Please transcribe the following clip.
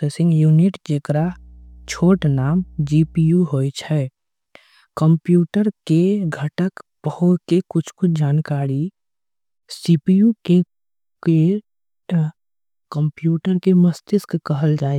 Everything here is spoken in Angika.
नाम